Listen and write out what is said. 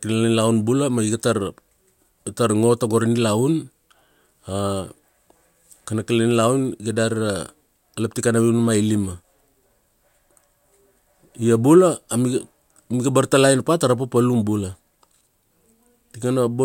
kilala na nilaun bula ma iga tar, ga tar ngo tago ra nilaun kana kilala na nilaun iga dari ra, a laptikai na vinun ma ailima. Ia bula, amir ga bartalaina papa tara papalum bula. Tikana bona